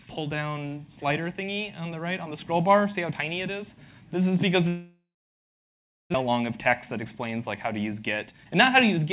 pull down slider thingy on the right on the scroll bar. See how tiny it is. This is because this long of text that explains like how to use Git and not how to use